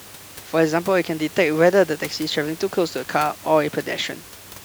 for example it can detect whether the taxi is travelling too close to a car or a pedestrian